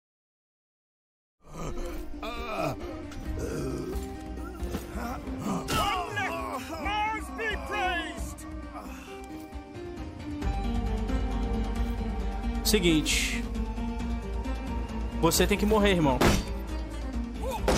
Seguinte. Você tem que morrer, irmão.